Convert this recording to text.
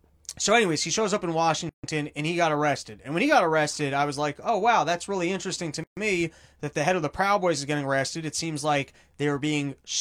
so anyways he shows up in washington and he got arrested and when he got arrested i was like oh wow that's really interesting to me that the head of the proud boys is getting arrested it seems like they are being